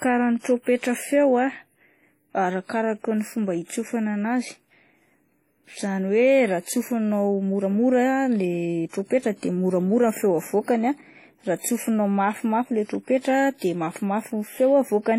famokaran'ny trompetra feo ah arakaraka ny fomba hitsofana anazy izany hoe raha tsofinao moramora le trompetra de moramora ny feo avoakany ah, raha tsofinao mafimafy ilay trompetra de mafimafy ny feo avoakany.